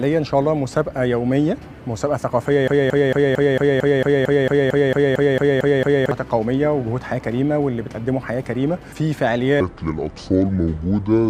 ان شاء الله مسابقه يوميه مسابقه ثقافيه القوميه وجهود حياه كريمه واللي بتقدمه حياه كريمه في فعاليات للاطفال موجوده